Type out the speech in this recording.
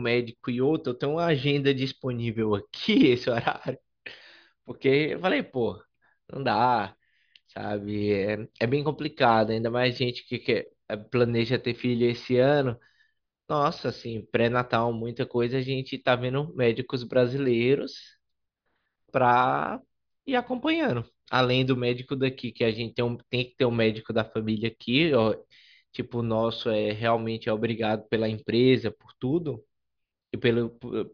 médico e outro, eu tenho uma agenda disponível aqui, esse horário, porque eu falei, pô, não dá, sabe? É, é bem complicado, ainda mais gente que quer, planeja ter filho esse ano. Nossa, assim, pré-natal, muita coisa, a gente tá vendo médicos brasileiros pra ir acompanhando. Além do médico daqui, que a gente tem, um- tem que ter um médico da família aqui, ó, tipo, o nosso é realmente é obrigado pela empresa, por tudo, e pelo,